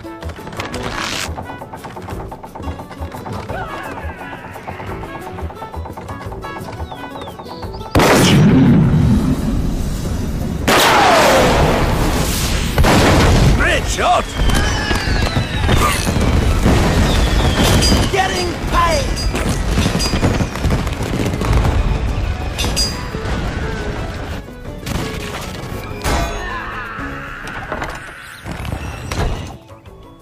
getting paid!